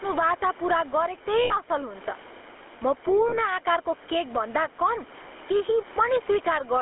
आफ्नो वाचा पुरा गरेकै असल हुन्छ। म पूर्ण आकारको केकभन्दा कम केही पनि स्वीकार